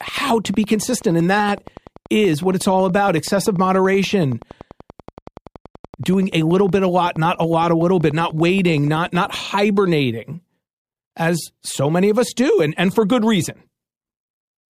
how to be consistent. And that is what it's all about excessive moderation, doing a little bit, a lot, not a lot, a little bit, not waiting, not, not hibernating, as so many of us do, and, and for good reason